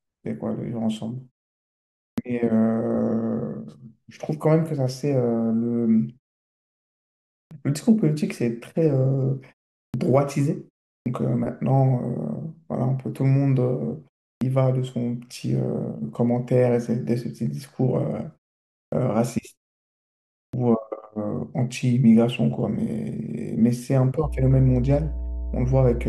et quoi de vivre ensemble. Mais euh, je trouve quand même que ça c'est euh, le, le discours politique c'est très euh, droitisé. Donc euh, maintenant euh, voilà un peu tout le monde euh, y va de son petit euh, commentaire et c'est- de ce petit discours euh, euh, raciste ou euh, euh, anti-immigration quoi. Mais mais c'est un peu un phénomène mondial. On le voit avec